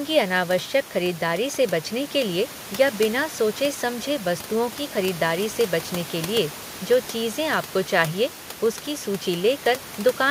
अनावश्यक खरीदारी से बचने के लिए या बिना सोचे समझे वस्तुओं की खरीदारी से बचने के लिए, जो चीज़ें आपको चाहिए, उसकी सूची लेकर दुकान